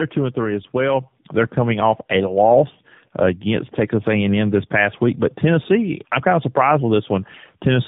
2 and 3 as well. They're coming off a loss against Texas A&M this past week, but Tennessee, I'm kind of surprised with this one. Tennessee